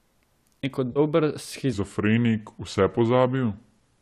Je kot dober shizofrenik vse pozabil?